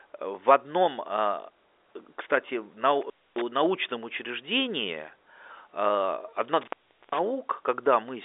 в одном, а, кстати, научном учреждении Э, одна наук, когда мы